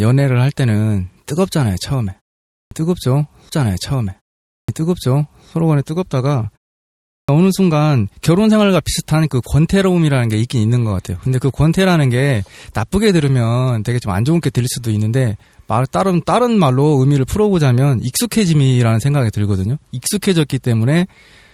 연애를 할 때는 뜨겁잖아요 처음에 뜨겁죠. 서로 간에 뜨겁다가 어느 순간 결혼 생활과 비슷한 그 권태로움이라는 게 있긴 있는 것 같아요. 근데 그 권태라는 게 나쁘게 들으면 되게 좀 안 좋게 은 들릴 수도 있는데 말 다른 다른 말로 의미를 풀어보자면 익숙해짐이라는 생각이 들거든요. 익숙해졌기 때문에